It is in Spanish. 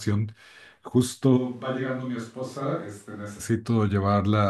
ocasión. Justo va llegando mi esposa, este, necesito llevarla,